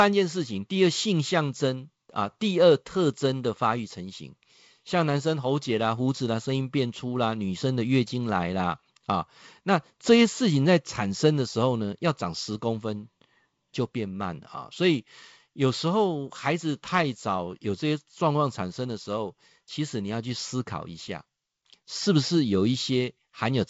件事情，第二性象征啊，第二特征的发育成型。像男生喉结啦、胡子啦，声音变粗啦；女生的月经来啦，啊，那这些事情在产生的时候呢，要长十公分就变慢啊。所以有时候孩子太早有这些状况产生的时候，其实你要去思考一下，是不是有一些含有